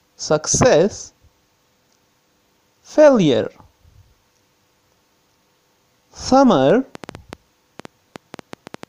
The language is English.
Success, failure. Summer,